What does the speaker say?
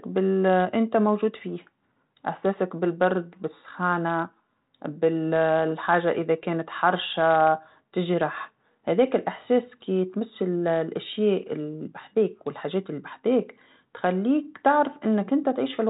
بال- أنت موجود فيه، إحساسك بالبرد بالسخانه، بال- الحاجه إذا كانت حرشه تجرح، هذاك الإحساس كي تمس ال- الأشياء اللي بحذاك والحاجات اللي بحذاك تخليك تعرف أنك أنت تعيش في